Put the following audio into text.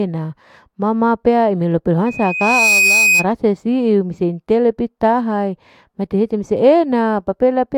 ena mama pea ime lope lohansa ya allah nala rasa siu intele pitaha wate hete mese ena papea